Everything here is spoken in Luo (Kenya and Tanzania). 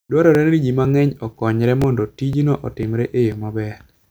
Dwarore ni ji mang'eny okonyre mondo tijno otimre e yo maber.